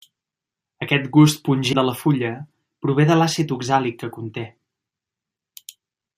Aquest gust pungent de la fulla prové de l'àcid oxàlic que conté.